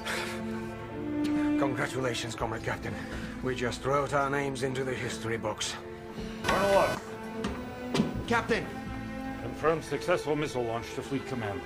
Congratulations, Comrade Captain. We just wrote our names into the history books. Colonel Luff. Captain. Confirm successful missile launch to Fleet Command.